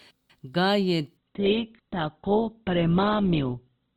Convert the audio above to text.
Ga je tek tako premamil?